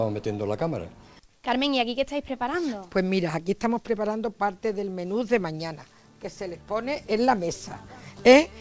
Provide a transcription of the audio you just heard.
vamos metiendo en la cámara. Carmen, ¿y aquí qué estáis preparando? Pues mira, aquí estamos preparando parte del menú de mañana, que se les pone en la mesa. ¿eh?